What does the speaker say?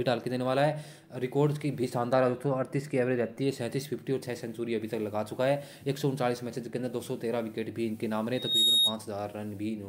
डाल के देने वाला है रिकॉर्ड्स की भी शानदार है दोस्तों अड़तीस की एवरेज रहती है सैंतीस फिफ्टी और छः सेंचुरी अभी तक लगा चुका है एक सौ उनचालीस मैचेज के अंदर दो सौ तेरह विकेट भी इनके नाम रहे तकरीबन पाँच हज़ार रन भी